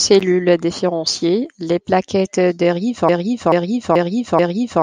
cellule différenciée, les plaquettes dérivent